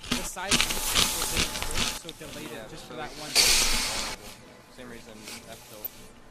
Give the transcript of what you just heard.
side was so delayed yeah, just so for that one. Same reason F tilt